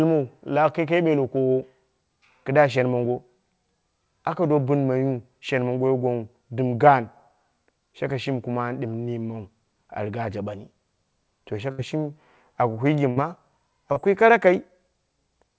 ɓelmowo la kai ka ɓela koowo kɨdda shen mongo aka do bɨnmaiyu shen mongo woi gwang nghu dɨm gaan shaka shimi kuma an ɗɨm niimmau a rigani a jaɗeni, to shakai shimi aka kwi gɨn ma? Aka kwi kara kai,